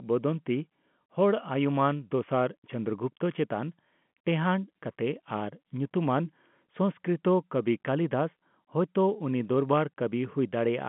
ᱠᱤᱝᱵᱫᱚᱱᱛᱤ ᱦᱚᱲ, ᱟᱭᱩᱢᱟᱹᱱ ᱫᱚᱥᱟᱨ ᱪᱚᱱᱫᱚᱨᱚᱜᱩᱯᱛᱚ ᱪᱮᱛᱟᱱ ᱴᱮᱦᱟᱱᱰ ᱠᱟᱛᱮ ᱟᱨ ᱧᱩᱛᱩᱢᱟᱱ ᱥᱚᱝᱥᱠᱨᱤᱛᱤ ᱠᱚᱵᱤ ᱠᱟᱞᱤᱫᱟᱥ ᱦᱚᱭᱛᱚ ᱩᱱᱤ ᱫᱚᱨᱵᱟᱨ ᱠᱚᱵᱤ ᱦᱩᱭ ᱫᱟᱲᱮᱭᱟᱜᱼᱟᱭ